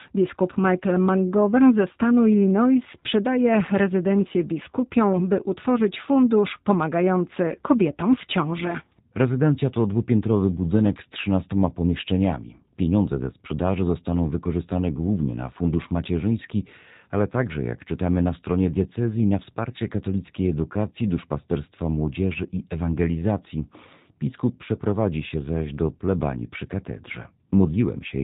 Biskup Michael McGovern ze stanu Illinois sprzedaje rezydencję biskupią, by utworzyć fundusz pomagający kobietom w ciąży. Rezydencja to dwupiętrowy budynek z trzynastoma pomieszczeniami. Pieniądze ze sprzedaży zostaną wykorzystane głównie na fundusz macierzyński, ale także, jak czytamy na stronie diecezji, na wsparcie katolickiej edukacji, duszpasterstwa młodzieży i ewangelizacji. Biskup przeprowadzi się zaś do plebanii przy katedrze. Modliłem się